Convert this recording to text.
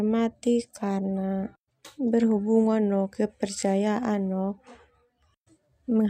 Dihormati karna berhubungan no kepercayaan no